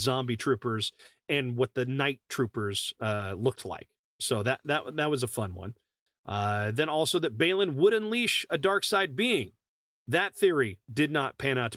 zombie troopers and what the night troopers uh, looked like. So that, that, that was a fun one. Uh, then also that Baylan would unleash a dark side being. That theory did not pan out to